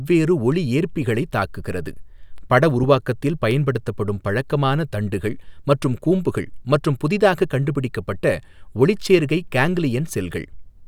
வெவ்வேறு ஒளி ஏற்பிகளைத் தாக்குகிறது பட உருவாக்கத்தில் பயன்படுத்தப்படும் பழக்கமான தண்டுகள் மற்றும் கூம்புகள் மற்றும் புதிதாக கண்டுபிடிக்கப்பட்ட ஒளிச்சேர்க்கை கேங்க்லியன் செல்கள்.